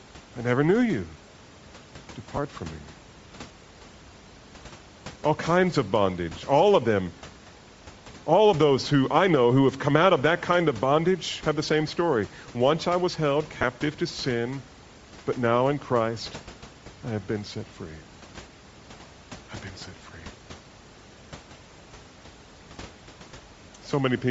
I never knew you. Depart from me. All kinds of bondage, all of them all of those who I know who have come out of that kind of bondage have the same story. Once I was held captive to sin, but now in Christ I have been set free. I've been set free. So many